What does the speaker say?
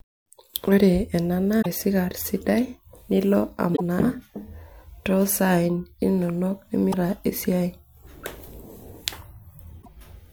ore ena naa esikar sidai, tenilo amanaa too saai inonok, tenemiata esiai.